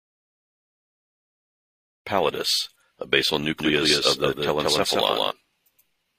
The subthalamus connects to the globus pallidus, a basal nucleus of the telencephalon.